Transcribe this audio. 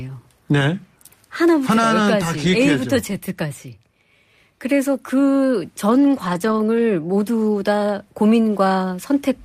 네. 하나부터 열까지 A부터 Z까지. 그래서 그 전 과정을 모두 다 고민과 선택과